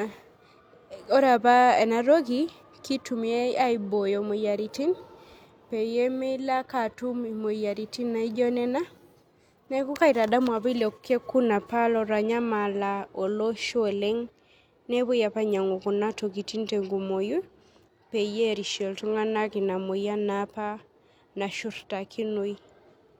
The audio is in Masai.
ore apa enatoki kitumiai aibooyo moyiaritin pemilo ake atumbimoyiaritin naijo nena neaku kaitadamu apa ilo kekun lotanyamal olosho oleng nepuoi ainyangu tenkumoi peyienerishie ltunganak enamoyia nashurtakinoi